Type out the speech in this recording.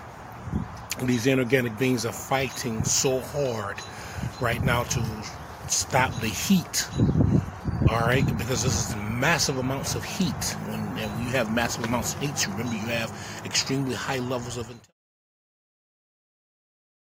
these inorganic beings are fighting so hard right now to stop the heat, all right? Because this is the massive amounts of heat. When, and when you have massive amounts of heat, you remember you have extremely high levels of intelligence coming. When you have intelligence, you